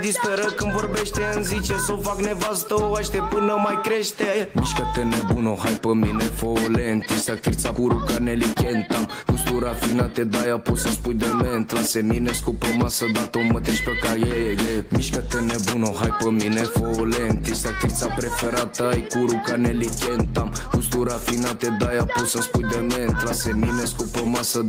disperă când vorbește Îmi zice să o fac nevastă, o aștept până mai crește Mișcă-te nebuno, hai pe mine, fă o lent Ești actrița ca nelichent Am cu rafinate de-aia poți să spui de men semine mine pe masă, dar tu mă treci pe caiere Mișcă-te nebună, hai pe mine, fă o lent Ești actrița preferată, ai curu ca nelichent Am postura fină te dai apus mi spui de ment, Trase mine scupă masă